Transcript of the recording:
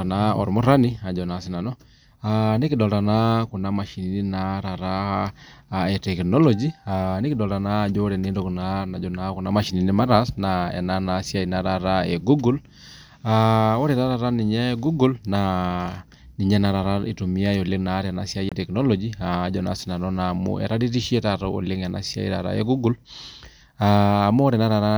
naa ormurani nikidolita Kuna mashini ee etekinoloji nikidolita naa entoki najo Kuna mashini mataas naa esiai naa egoogle ore naa taata goole naa ninye eitumiai Teena siai etekinoloji Ajo sinanu amu etaasishe ena siai ee google amu ore taata